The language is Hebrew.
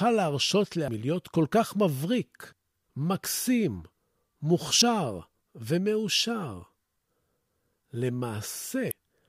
להרשות לעצמי להיות כל כך מבריק, מקסים, מוכשר ומאושר. למעשה,